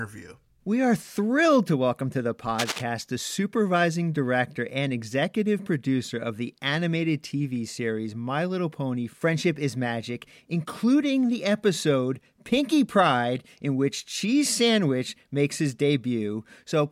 interview. We are thrilled to welcome to the podcast the supervising director and executive producer of the animated TV series My Little Pony Friendship is Magic, including the episode Pinkie Pride, in which Cheese Sandwich makes his debut. So